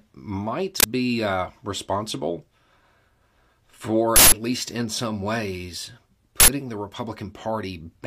might be uh, responsible for, at least in some ways, putting the Republican Party back